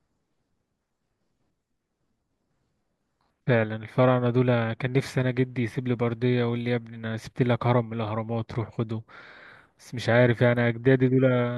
فعلا الفراعنة دول كان نفسي انا جدي يسيب لي بردية ويقول لي يا ابني انا سبت لك هرم من الاهرامات روح خده بس مش عارف يعني اجدادي دول